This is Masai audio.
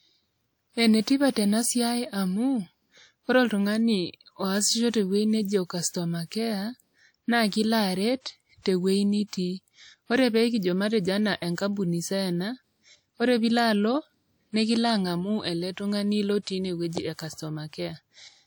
enetipat ena siai amu ore oltung'ani oasisho tewueji nejo customer care naa kilo aret tewueji nitii ore pekijo matejo anaa enkampuni sai ena ore piilo alo nikilo ang'amu ele tung'ani lotii inewueji e customer care